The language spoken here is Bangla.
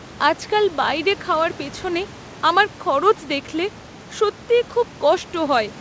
আজকাল বাইরে খাওয়ার পেছনে আমার খরচ দেখলে সত্যিই খুব কষ্ট হয়।